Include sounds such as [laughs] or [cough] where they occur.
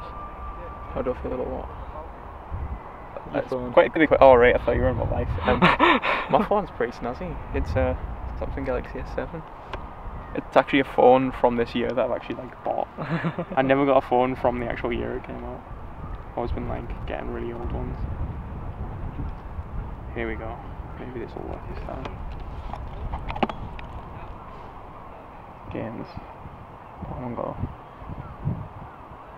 How do I feel about what? That's quite a big. Qu- oh right, I thought you were on my life. [laughs] Um, my phone's pretty snazzy. It's a uh, something Galaxy S7. It's actually a phone from this year that I've actually like bought. [laughs] I never got a phone from the actual year it came out. I've always been like getting really old ones. Here we go. Maybe this will work this time. Games. Pokemon Go.